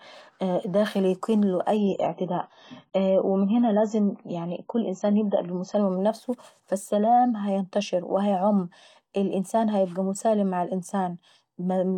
داخلي يكن له أي اعتداء. ومن هنا لازم يعني كل انسان يبدأ بالمسالمة من نفسه فالسلام هينتشر وهيعم، والانسان هيبقى مسالم مع الانسان مش